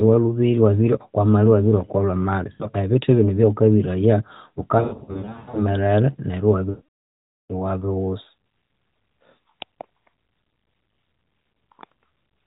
iwalhubirya iwalhubirya okwamali, iwabirya okwalwamali. ebithi binu ebyawukabiraya wukabikumira hawumerere neryu iwabiwusa.